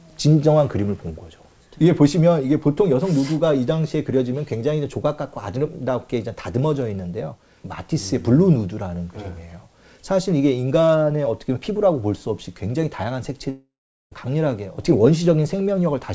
진정한 그림을 본 거죠. 이게 보시면 이게 보통 여성 누구가 이 당시에 그려지면 굉장히 조각 같고 아름답게 이제 다듬어져 있는데요. 마티스의 음. 블루 누드라는 그림이에요. 네. 사실 이게 인간의 어떻게 보면 피부라고 볼 수 없이 굉장히 다양한 색채들이 강렬하게 어떻게 원시적인 생명력을